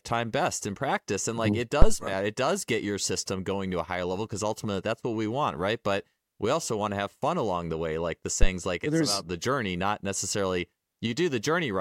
lifetime best in practice, and like Ooh, it does, right. Matt, it does get your system going to a higher level because ultimately that's what we want, right? But we also want to have fun along the way. Like the sayings, like it's There's... about the journey, not necessarily you do the journey